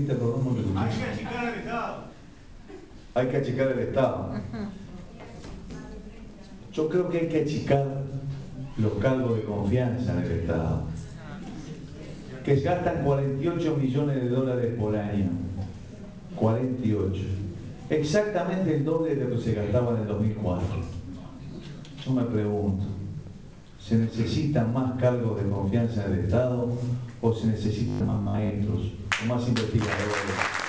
Hay que achicar al Estado. Hay que achicar el Estado. Yo creo que hay que achicar los cargos de confianza en el Estado, que gastan 48 millones de dólares por año. 48. Exactamente el doble de lo que se gastaba en el 2004. Yo me pregunto, ¿se necesitan más cargos de confianza en el Estado o se necesitan más maestros más